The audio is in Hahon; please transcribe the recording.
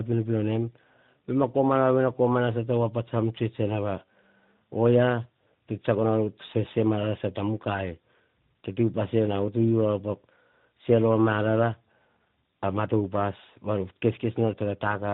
pinopino nem. Baim komana sata, voa tsemava, ovia tsiako nor sese nor ma rara sata mukai, tote upas ena. Oria to u rava tsor se ma rara amata upas, keskes nor tsara takak,